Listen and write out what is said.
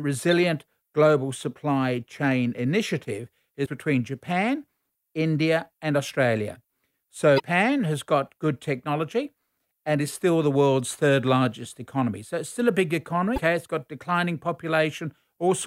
resilient global supply chain initiative is between Japan, India, and Australia. So Japan has got good technology and is still the world's third largest economy. So it's still a big economy. Okay, it's got declining population, all